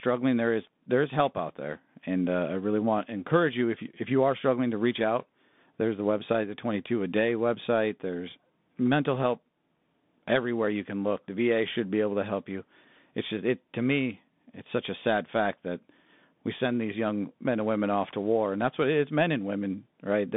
struggling, there is there is help out there, and uh, I really want encourage you if you, if you are struggling to reach out. There's the website, the 22 a day website. There's mental help everywhere you can look. The VA should be able to help you. It's just it to me, it's such a sad fact that we send these young men and women off to war, and that's what it is men and women, right?